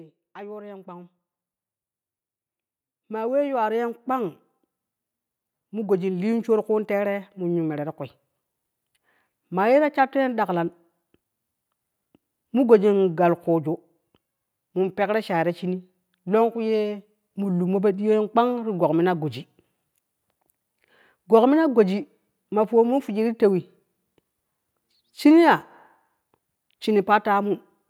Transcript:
a yuro yen kpang, ma we yuwa ro yen kpang mo goji leni shu ti kune tare, in yu mere ti ku, ma ye ta sharto yen dakla mo goji galkuju in pero shaye ta shin lonku ye mo lunmo fo ɗiyon kpang ti guk mina goji, guk mina goji ma fowon mu feji, ti tewe shin ya shin pa tamu,